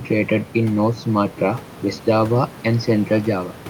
in North Sumatra, West Java and Central Java.